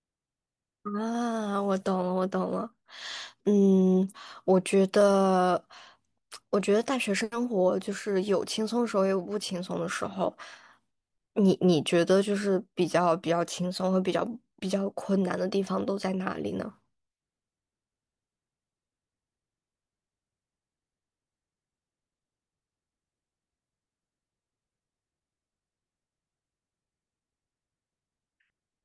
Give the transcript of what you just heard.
啊，我懂了，我懂了。嗯，我觉得，我觉得大学生活就是有轻松的时候，也有不轻松的时候。你你觉得就是比较比较轻松和比较比较困难的地方都在哪里呢？